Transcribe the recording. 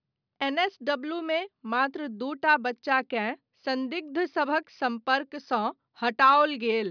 एनएसडब्लूमे मात्र दूटा बच्चाकेँ सन्दिग्धसभक सम्पर्कसँ हटाओल गेल।